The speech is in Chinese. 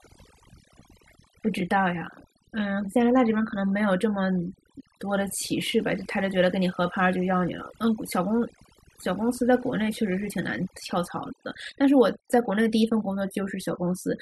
不知道呀，嗯，加拿大这边可能没有这么多的歧视吧，就他就觉得跟你合拍儿就要你了。嗯，小公小公司在国内确实是挺难跳槽的，但是我在国内第一份工作就是小公司，